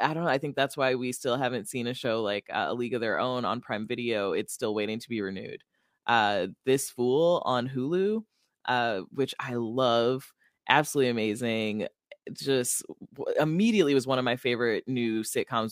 I, don't know i think that's why we still haven't seen a show like uh, a league of their own on prime video it's still waiting to be renewed uh, this Fool on Hulu, uh, which I love. Absolutely amazing. Just w- immediately was one of my favorite new sitcoms